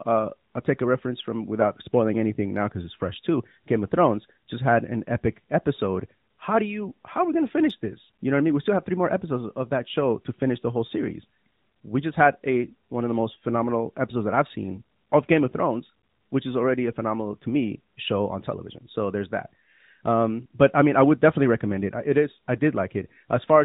uh, I'll take a reference from without spoiling anything now because it's fresh too. Game of Thrones just had an epic episode. How do you, how are we going to finish this? You know what I mean? We still have three more episodes of that show to finish the whole series. We just had a, one of the most phenomenal episodes that I've seen of Game of Thrones, which is already a phenomenal to me show on television. So there's that. Um, but I mean, I would definitely recommend it. It is, I did like it. As far